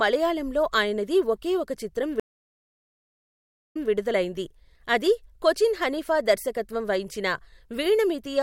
మలయాళంలో ఆయనది ఒకే ఒక చిత్రం విడుదలైంది, అది కొచిన్ హనీఫా దర్శకత్వం వహించిన వీణ మీతీయ